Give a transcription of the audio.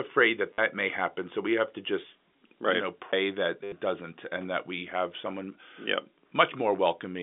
afraid that that may happen. So we have to just you know pray that it doesn't and that we have someone yep. much more welcoming,